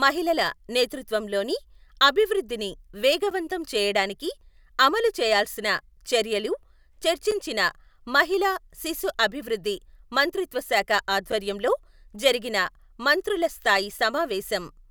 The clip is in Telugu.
మహిళల నేతృత్వంలోని అభివృద్ధిని వేగవంతం చేయడానికి అమలు చేయాల్సిన చర్యలు చర్చించిన మహిళా శిశు అభివృద్ధి మంత్రిత్వ శాఖ ఆధ్వర్యంలో జరిగిన మంత్రుల స్థాయి సమావేశం.